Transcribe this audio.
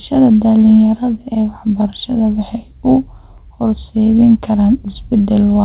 dhalinyarada ee waxbarashada waxay u horseedi kartaa isbedel